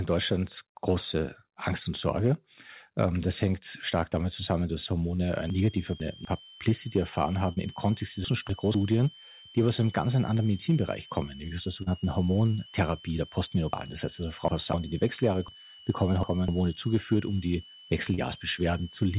in Deutschland große Angst und Sorge. Ähm, das hängt stark damit zusammen, dass Hormone eine negative Publicity erfahren haben im Kontext dieser großen Studien, die aber aus einem ganz anderen Medizinbereich kommen, nämlich aus der sogenannten Hormontherapie der postmenopausalen. Das heißt also Frauen, die in die Wechseljahre kommen, bekommen Hormone zugeführt, um die Wechseljahrsbeschwerden zu lindern.